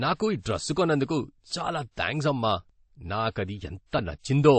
నాకు ఈ డ్రెస్ కొన్నందుకు చాలా థాంక్స్ అమ్మా! నాకది ఎంత నచ్చిందో.